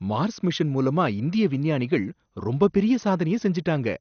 Mars mission மூலாமா இந்திய விஞ்ஞானிகள் ரொம்ப பெரிய சாதனைய செஞ்சுட்டாங்க!